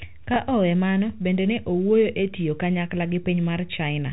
Ka owe mano, bende ne owuoyo e tiyo kanyakla gi piny mar China